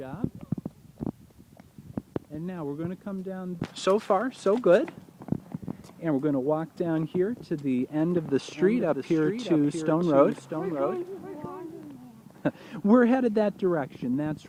now we're going to come down so far, so good. And we're going to walk down here to the end of the street up here to Stone Road. We're going to the laundromat. we're headed that direction. That's